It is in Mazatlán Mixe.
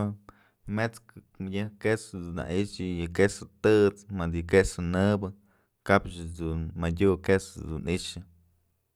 mët'skë mëdyëj queso nai'ixë yë queso tët's madë yë queso nëbë kapch dun madyu queso dun i'ixë.